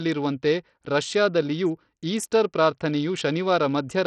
ಗ್ರೀಸ್‌ನಲ್ಲಿರುವಂತೆ ರಷ್ಯಾದಲ್ಲಿಯೂ ಈಸ್ಟರ್ ಪ್ರಾರ್ಥನೆಯು ಶನಿವಾರ ಮಧ್ಯರಾತ್ರಿ